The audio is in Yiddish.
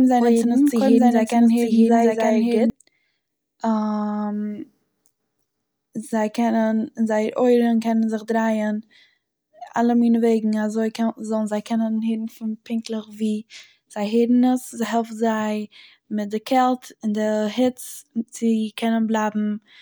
אויערן קודם זיי נוצן עס צו הערן זיי קענען הערן זייער זייער גוט זיי קענען זייער אויערן קענען זיך דרייען אלע מינע וועגן אזוי ק- זאלן זיי קענען הערן פון פוקנטליך ווי זיי הערן עס, ס'העלפט זיי מיט די קעלץ און מיט די היץ צו קענען בלייבן